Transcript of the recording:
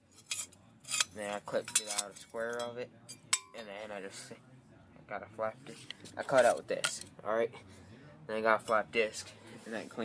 Then I clipped it out a square of it, and then I just I got a flap disc. I cut out with this, alright? Then I got a flap disc, and then cleaned